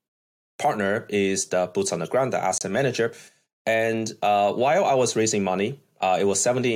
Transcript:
partner is the boots on the ground, the asset manager. And uh, while I was raising money, uh, it was 70